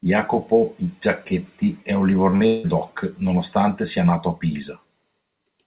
Jacopo Giachetti è un livornese doc nonostante sia nato a Pisa.